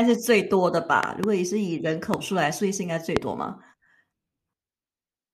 是最多的吧？如果你是以人口数来，苏黎世应该最多吗？